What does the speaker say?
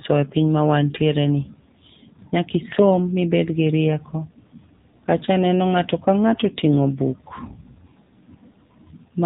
e piny mawantiereni. Nyakisom mibed gi rieko. Kacha neno ng'ato ka ng'ato oting'o buk ma